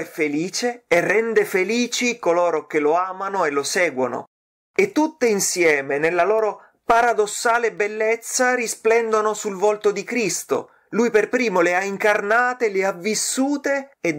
felice e rende felici coloro che lo amano e lo seguono, e tutte insieme, nella loro paradossale bellezza, risplendono sul volto di Cristo. Lui per primo le ha incarnate, le ha vissute e